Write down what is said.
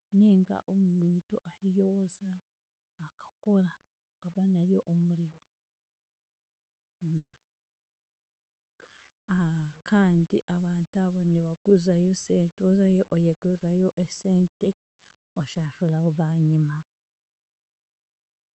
ninga omuntu ahi yooza akakora akabonayo omurimo kandi abantu abo nibaguzayo esente, ozayo oyeguzayoo esente oshashura bwanyima.